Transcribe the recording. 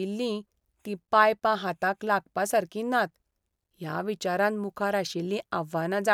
पुरिल्लीं तीं पायपां हाताक लागपासारकीं नात ह्या विचारान मुखार आशिल्लीं आव्हानां